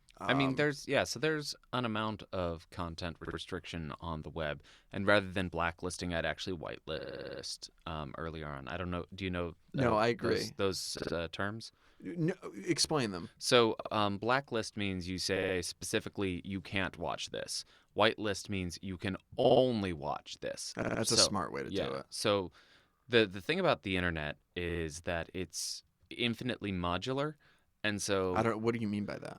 um, I mean, um, there's, yeah, so there's an amount of content restriction on the web. And rather than blacklisting, I'd actually whitelist um, earlier on. I don't know. Do you know? Uh, no, I agree. Those, those uh, terms? No, explain them. So, um, blacklist means you say specifically, you can't watch this. Whitelist means you can only watch this. That's so, a smart way to yeah, do it. So, the, the thing about the internet is that it's infinitely modular. And so, I don't, what do you mean by that?